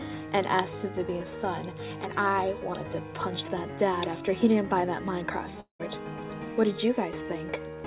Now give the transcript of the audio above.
and asked him to be his son, and I wanted to punch that dad after he didn't buy that Minecraft sword. What did you guys think?